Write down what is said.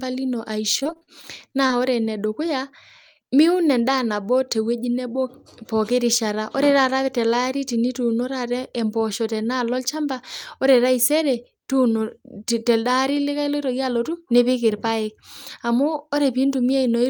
lino aisho naa ore ene dukuya, miwun enfaa nabo te wueji nabo pooki rishata, ore taata te ale ilari tenituuno emposho tenealo ilchamba, ore taisere tuuno te alde ilari likae logira alotu nipikk irpaek amuu ore piintumiya ina